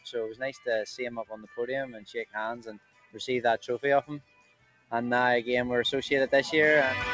So it was nice to see him up on the podium and shake hands and receive that trophy off him. And now uh, again we're associated this year.